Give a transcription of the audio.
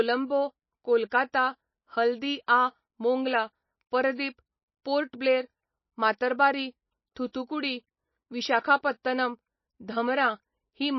Colombo, Kolkata, Haldia, Mongla, Paradip, Port Blair, Matarbari, Thoothukudi, Visakhapatnam, Dhamra हीं